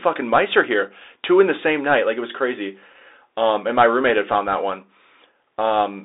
fucking mice are here? Two in the same night. Like, it was crazy. Um, and my roommate had found that one. Um,